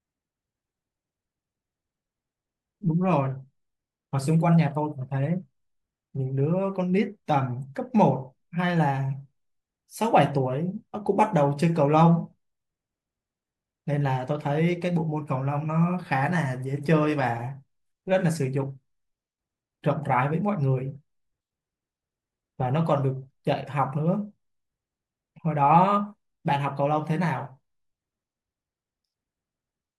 đúng rồi ở xung quanh nhà tôi cũng thế những đứa con nít tầm cấp một hay là 6 7 tuổi nó cũng bắt đầu chơi cầu lông nên là tôi thấy cái bộ môn cầu lông nó khá là dễ chơi và rất là sử dụng rộng rãi với mọi người và nó còn được dạy học nữa hồi đó bạn học cầu lông thế nào